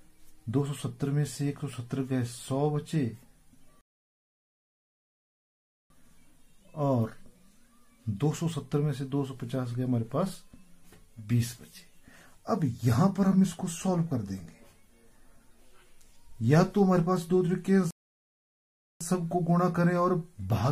270 में से 170 गए 100 बचे और 270 में से 250 गए हमारे पास 20 बचे अब यहां पर हम इसको सॉल्व कर देंगे या तो हमारे पास दो के सबको गुणा करें और भाग